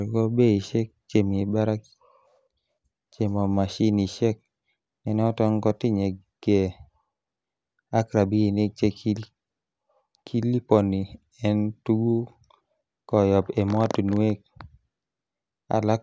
ko beishek chemi barak chemo mashinishek, nenoton kotinye gee ak rabinik che kiliponi en tuguk koyob emotinwek alak